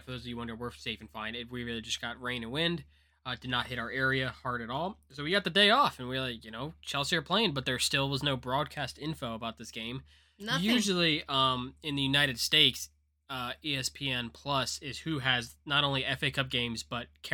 for those of you wondering, we're safe and fine. It, we really just got rain and wind. Uh, did not hit our area hard at all. So we got the day off, and we like, you know, Chelsea are playing, but there still was no broadcast info about this game. Nothing. Usually, um, in the United States, uh, ESPN Plus is who has not only FA Cup games but